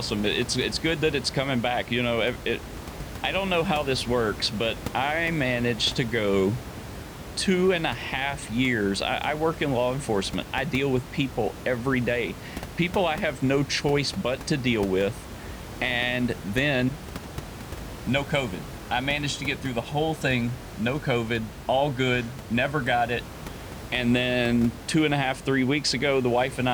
awesome it's it's good that it's coming back you know it, it, I don't know how this works, but I managed to go two and a half years. I, I, work in law enforcement. I deal with people every day, people I have no choice but to deal with. And then no COVID. I managed to get through the whole thing, no COVID, all good, never got it. And then two and a half, three weeks ago, the wife and